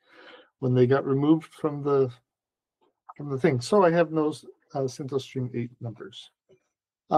when they got removed from the from the thing. So I have no uh, CentOS Stream 8 numbers. Uh,